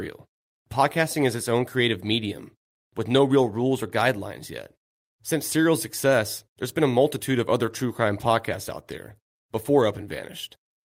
Podcasting is its own creative medium, with no real rules or guidelines yet. Since Serial's success, there's been a multitude of other true crime podcasts out there, before Up and Vanished,